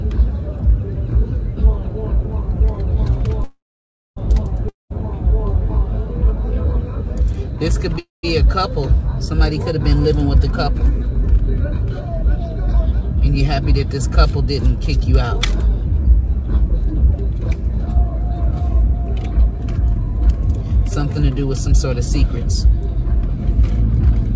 This could be a couple. Somebody could have been living with the couple. And you're happy that this couple didn't kick you out. Something to do with some sort of secrets.